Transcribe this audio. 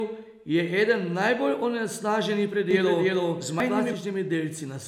je eden najbolj onesnaženih predelov z plastičnimi delci na